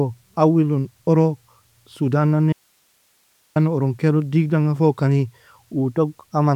awilon uro sudannane sudana uronkail digdanga foagkani udog aman